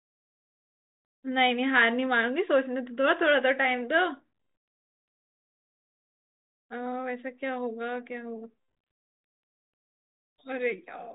नहीं नहीं हार नहीं मानूंगी सोचने तो थोड़ा थोड़ा तो टाइम दो अ, वैसा क्या होगा क्या होगा अरे यार